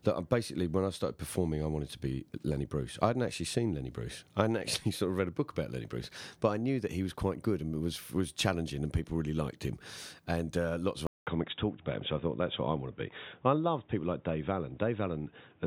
basically, when I started performing, I wanted to be Lenny Bruce. I hadn't actually seen Lenny Bruce. I hadn't actually sort of read a book about Lenny Bruce, but I knew that he was quite good and was was challenging, and people really liked him, and uh, lots of other comics talked about him. So I thought that's what I want to be. I loved people like Dave Allen. Dave Allen